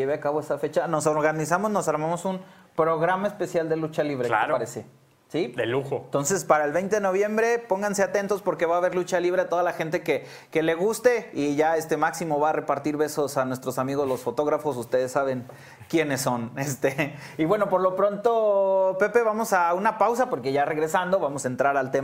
lleve a cabo esta fecha, nos organizamos, nos armamos un programa especial de lucha libre, ¿qué te parece? De lujo. Entonces, para el 20 de noviembre, pónganse atentos porque va a haber lucha libre a toda la gente que, le guste. Y ya este Máximo va a repartir besos a nuestros amigos los fotógrafos. Ustedes saben quiénes son. Este. Y bueno, por lo pronto, Pepe, vamos a una pausa porque ya regresando vamos a entrar al tema